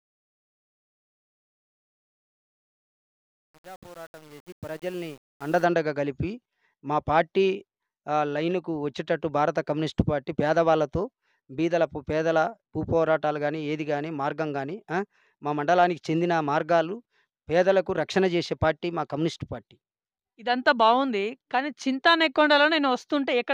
incharge అనే పదవిలో ఏం చేయబోతారు మండల స్థాయిలో ప్రజా పోరాటం చేసి ప్రజల్ని అండదండగా కలిపి మా పార్టీ లైన్కు వచ్చేటట్టు భారత కమ్యూనిస్ట్ పార్టీ పేదవాళ్ళతో బీదల పేదల భూపోరాటాలు కానీ ఏది కానీ మార్గం కానీ మా మండలానికి చెందిన మార్గాలు పేదలకు రక్షణ చేసే పార్టీ మా కమ్యూనిస్ట్ పార్టీ ఇదంతా బాగుంది కానీ చింతానెక్కొండలో నేను వస్తుంటే ఎక్కడ